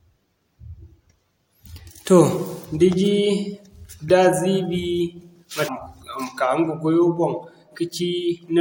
Toh diji daa ziibi matekaŋ ma ka ɲga gwayo boŋ, kaci ni